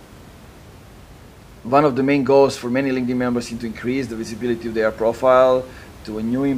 One of the main goals for many LinkedIn members is to increase the visibility of their profile to a new